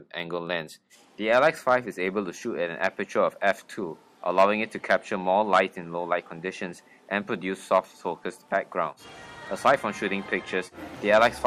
angle lens. The LX5 is able to shoot at an aperture of f2 allowing it to capture more light in low light conditions and produce soft focused backgrounds. Aside from shooting pictures, the LX5